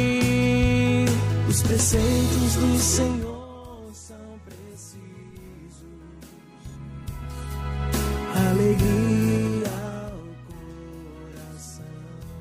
Os preceitos do Senhor são precisos. Alegria